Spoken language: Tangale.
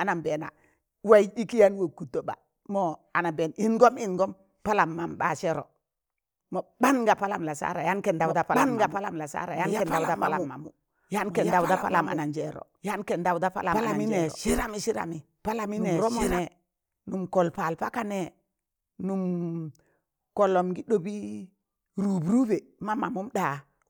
anambẹna waị ịkị yaan wọk kụttọ ɓa mọ anambẹẹn ịn gọm ịngọm palam man ba sẹrọ, mọ ɓand ga palam lasaara yaan kẹndaụ palam mamụ mọ ya palam mamụn, yaan kẹnɗaụ ma palam ananjẹrọ, palamị nẹ sịdamị sịdamị nụm rọmo,̣ nee nụm kọl pal paka nẹ nụm kọllọm gị ɗobị rụbrụbẹ, ma mamụn ɗa